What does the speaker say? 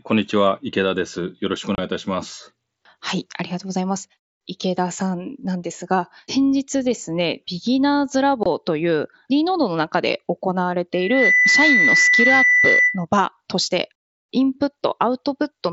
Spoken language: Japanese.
こんにちは。池田です。よろしくお願いいたします。はい、ありがとうございます。池田さんなんですが、先日ですね、ビギナーズラボという D ノードの中で行われている社員のスキルアップの場としてインプット、アウトプット